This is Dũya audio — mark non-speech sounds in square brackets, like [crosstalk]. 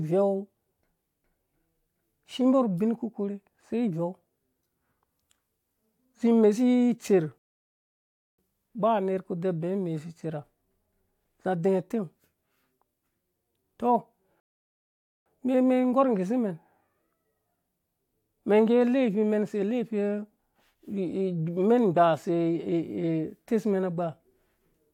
iveu shimubi nu ubin ku korhe sei weu zi imesi itdɛrh ba nerh ku da be mesi itsɛrha za adɛɛ utang tɔ de mɛn gorh guse mɛn mɛn nge laifi mɛn se laifi mɛn igbaa se [hesitation] atɛsmen agba